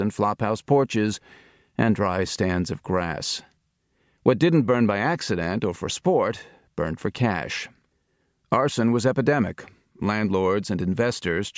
and flophouse porches and dry stands of grass. What didn't burn by accident or for sport burned for cash. Arson was epidemic, landlords and investors